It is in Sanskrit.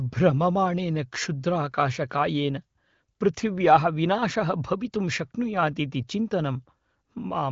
भ्रममाणेन क्षुद्राकाशकायेन पृथिव्याः विनाशः भवितुं शक्नुयात् इति चिन्तनं मां